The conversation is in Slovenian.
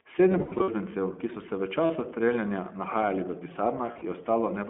Sedem uslužbencev, ki so se v času streljanja nahajali v pisarnah, je ostalo